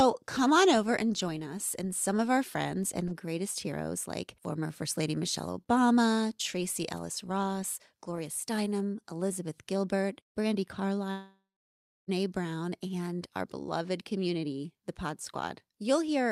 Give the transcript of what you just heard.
So come on over and join us and some of our friends and greatest heroes like former First Lady Michelle Obama, Tracee Ellis Ross, Gloria Steinem, Elizabeth Gilbert, Brandi Carlile, Brene Brown, and our beloved community, the Pod Squad. You'll hear